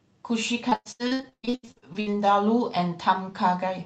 Kushikatsu Beef Vindaloo and Tom Kha Gai